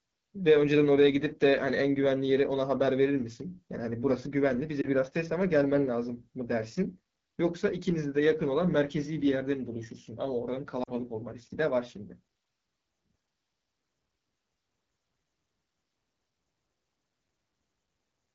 Ve önceden oraya gidip de hani en güvenli yere ona haber verir misin? Yani hani burası güvenli bize biraz test ama gelmen lazım mı dersin? Yoksa ikinize de yakın olan merkezi bir yerde mi buluşursun? Ama oranın kalabalık olma riski de var şimdi.